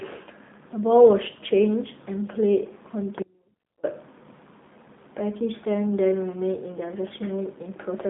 the ball was changed and play continue but Pakistan then remain in their dressing room in protest